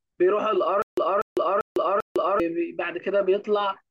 بيروح الارض بي- بعد كده بيطلع